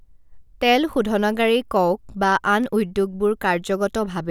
তেলশোধনাগাৰেই কঁওক বা আন উদ্যোগবোৰ কাৰ্য্যগতভাৱে